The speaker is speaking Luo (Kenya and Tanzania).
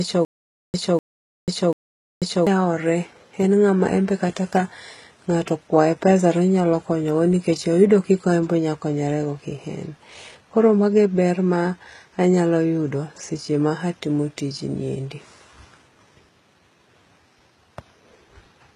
wawacho oyawore en ngama embe kata ka ngato okwaye pesa to onyalo konyogo nikech oyudo kika embe onyalo konyorego kien, koro magie ber ma anyalo yudo seche ma atimo tijni endi